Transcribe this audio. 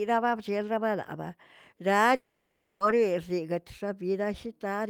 chierabalaraba' ragdigroregxig txaribatshita